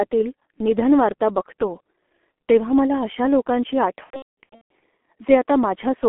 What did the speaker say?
निधनवार्ता बघतो तेव्हा मला अशा लोकांची आठवण होते, जे आता माझ्यासोबत